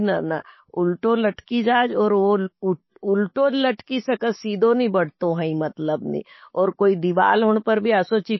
न न उल्टो लठकी जाज और उल्टो जी लठकी सके सीदो नहीं बढ़तो है। मतलब नी और कोई दिवाल होन पर भी अशो